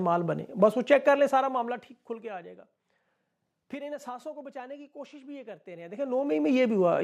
माल बने बस वो चेक कर लें सारा मामला ठीक खुल के आ जाएगा फिर इन सासों को बचाने की कोशिश भी ये करते रहे देखें नौ मई में ये भी हुआ